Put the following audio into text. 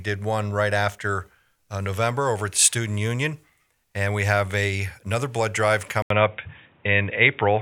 did one right after uh, November over at the Student Union. And we have a, another blood drive coming up in April,